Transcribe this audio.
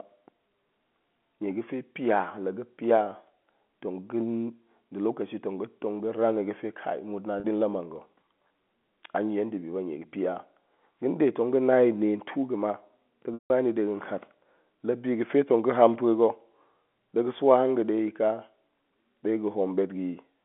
nie ga̱fe pia, la ga̱ pia tong ga̱ nda̱ lokashi tong ga̱ tong ga̱ rang i kai muut naan ɗin la mang ga̱ a nie ndibi ba, nie pia. ga̱ ɗe tong ga̱ na i nen tuu ga̱ ma, ɗe ma̱an i de ga̱n kaat la bi ga̱ fe tong ga̱ ham npue ga̱ ɗe ga̱ swa hanga̱ɗe i ka, ɗe ga̱ hoom ɓet ga̱ i